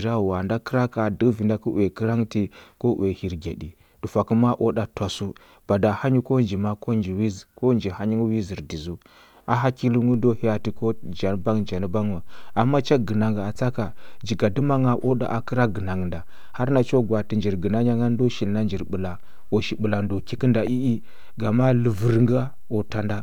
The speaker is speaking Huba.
njirawawa a nda kəra ka dəhə vi nda kə uya kərnghə ti, ko uya hirgyaɗi, ɗufwa kə ma a o ɗa twasəu. Bada hanyi ko nji ma a ko nji wi zə ko nji hanyi wi zər dizəu. A hakilu nghə do hya atə ko jal bangə jal bangə wa. Amma macha gəna nga atsa ka, jigadəma ngha o ɗa a kəra gəna nghə nda har gwaatə njir gəna nya ngani ndo shil na njir ɓəla o shil ɓəla ndo ki kənda i i, gama ləvər nga o ta nda.